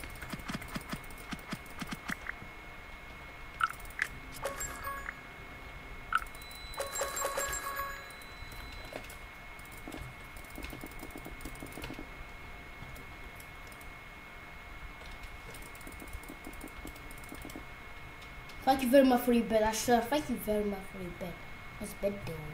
Thank you very much for your bed, Ashraf. Thank you very much for your bed. Nice bed, though.